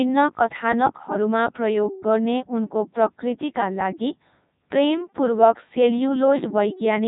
विभिन्न कथानकहरूमा प्रयोग गर्ने उनको प्रकृतिका लागि प्रेमपूर्वक 'सेल्युलोइड वैज्ञानिक'